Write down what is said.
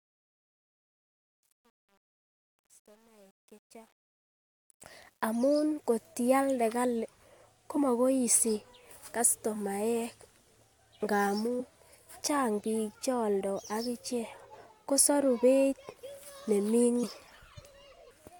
kuk ana asikobwonchi kastomaek chechang amun kotialde Kali komokonin isich kastomaek ngamun chang bik cheoldei akichek kosoru beit nemii ngweny,